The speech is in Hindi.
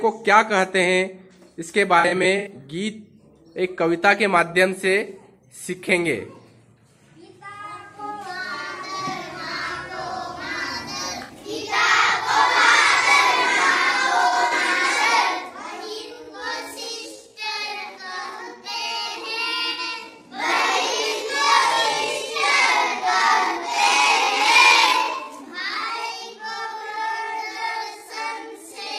को क्या कहते हैं इसके बारे में गीत एक कविता के माध्यम से सीखेंगे